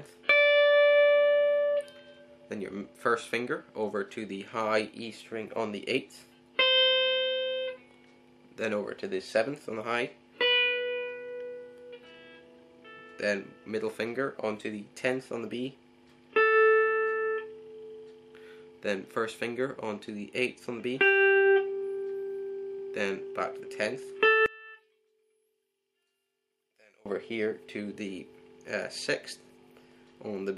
Then your first finger over to the high E string on the 8th. Then over to the 7th on the high. Then middle finger onto the 10th on the B. Then first finger onto the 8th on the B. Then back to the 10th then over here to the uh, sixth on the